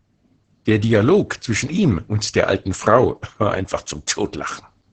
Der Dialog zwischen ihm und der alten Frau war einfach zum Totlachen!